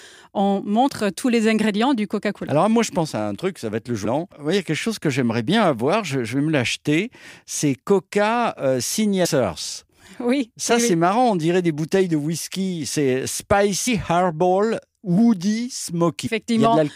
on montre tous les ingrédients du Coca-Cola. Alors moi, je pense à un truc, ça va être le jour l'an. Il y a quelque chose que j'aimerais bien avoir, je, vais me l'acheter, c'est Coca euh, Signature Mixers. Oui. Ça, c'est marrant, on dirait des bouteilles de whisky. C'est Spicy herbal, Woody Smoky. effectivement. Il y a de